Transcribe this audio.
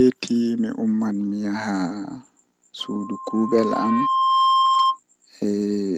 naftiran be man